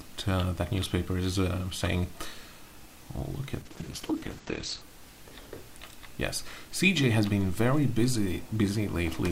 uh, that newspaper is uh, saying. Oh, look at this, look at this. Yes, CJ has been very busy, busy lately